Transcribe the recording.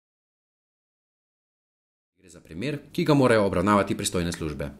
Skupaj ugotovijo tudi, ali gre za primer, ki ga morajo obravnavati pristojne službe.